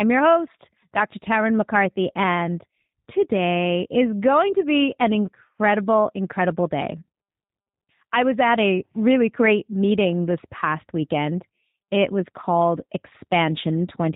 your host, Dr. Tarryn MacCarthy, and today is going to be an incredible, incredible day. I was at a really great meeting this past weekend. It was called Expansion